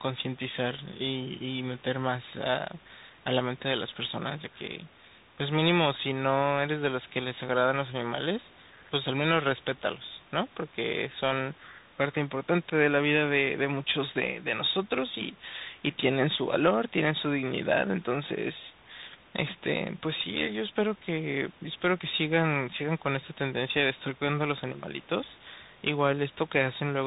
concientizar y, y meter más a, a la mente de las personas de que, pues mínimo, si no eres de los que les agradan los animales, pues al menos respétalos, ¿no? Porque son parte importante de la vida de, de muchos de, de nosotros y, y tienen su valor, tienen su dignidad, entonces... Este, pues sí, eh, yo espero que, yo espero que sigan, sigan con esta tendencia de estar cuidando a los animalitos. Igual esto que hacen luego